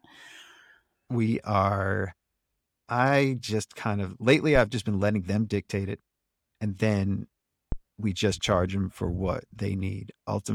We are I just kind of lately I've just been letting them dictate it and then we just charge them for what they need